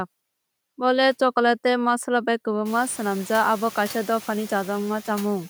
Mole chocolate tei masala bai kwbangma swnamjak abo kaisa dophani chajakma chamung.